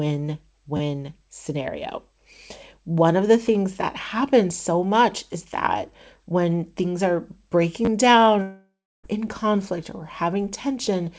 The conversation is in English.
win win scenario? One of the things that happens so much is that when things are breaking down in conflict or we're having tension,